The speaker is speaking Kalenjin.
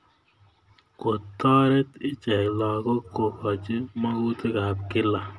Kotoret icheket lagok kokochi makutik ap kila